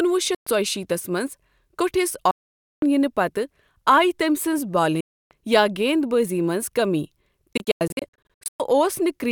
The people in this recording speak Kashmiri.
کُنہٕ وُہ شتھ ژۄیِہ شیٖتس منز كو٘ٹھِس یِنہٕ پتہٕ آیہ تٔمۍ سٕنزِ بالِنگ یا گیند بٲزی منز كمی تِكیازِ سہُ اوس نہٕ